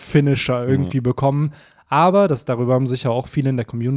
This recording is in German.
Finisher irgendwie mhm. bekommen. Aber, das, darüber haben sich ja auch viele in der Community